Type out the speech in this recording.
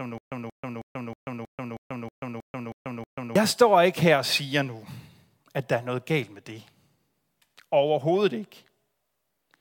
som Jeg står ikke her og siger nu, at der er noget galt med det. Overhovedet ikke